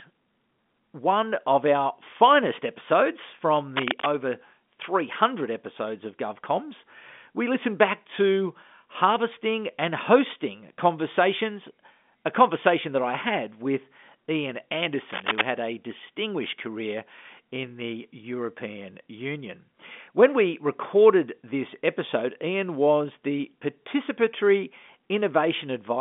one of our finest episodes from the over 300 episodes of GovComms, we listen back to Harvesting and Hosting Conversations, a conversation that I had with Ian Andersen, who had a distinguished career in the European Union. When we recorded this episode, Ian was the Participatory Innovation